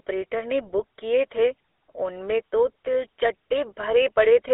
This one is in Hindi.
ऑपरेटर ने बुक किए थे, उनमें तो तिलचट्टे भरे पड़े